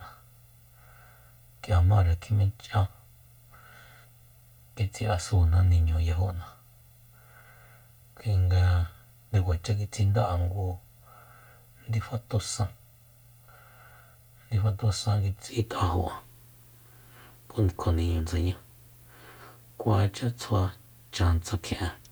k'ia mare kjimench'an kitsi'asuna niñu yajo'na kuinga nde kuacha kitsinda'an ngu ndifa tusan ndifa tusan kitsit'ajo'an ku kjo niñu ndsañá kuacha tsjua chan tsakjien'an